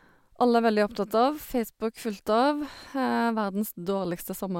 Alle er veldig opptatt av, Facebook fullt av, verdens dårligste